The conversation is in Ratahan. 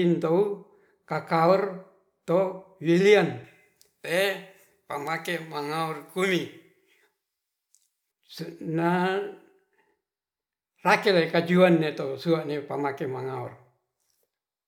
too kakaur to wilian te pamake managur kumi suna rakele kajuan neto pamake mangaur.